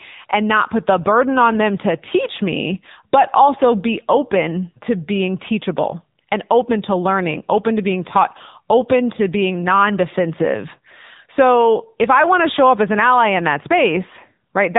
and not put the burden on them to teach me, but also be open to being teachable and open to learning, open to being taught, open to being non defensive. So, if I want to show up as an ally in that space, right,